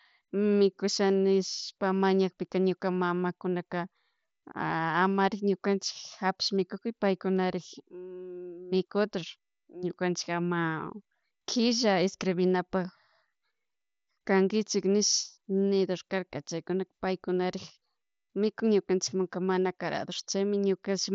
mikushanishpa mañakpika ñuka mamakunaka amarik ñukanchik hapish mikukpi paykunarik mikudur ñukanchik ama killa escribinapak kankichik nish nidor karka chaykuna paykunarik mikun ñukanchikmun mana karador chaymi ñukash